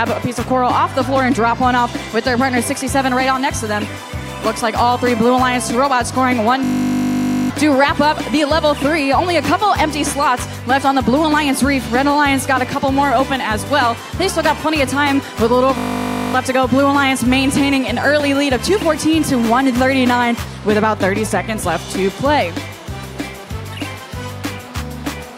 a piece of coral off the floor and drop one off with their partner 67 right on next to them. Looks like all three Blue Alliance robots scoring one to wrap up the level three. Only a couple empty slots left on the Blue Alliance Reef. Red Alliance got a couple more open as well. They still got plenty of time with a little over left to go. Blue Alliance maintaining an early lead of 214 to 139 with about 30 seconds left to play.